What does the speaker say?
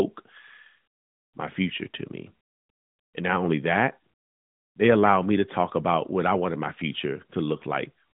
my future to me. And not only that, they allowed me to talk about what I wanted my future to look like